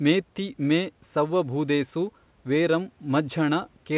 ಮೇತ್ತೀ ಮೇ ಸವ್ವಭೂದೇಸು ವೇರಂ ಮಜ್ಝಣ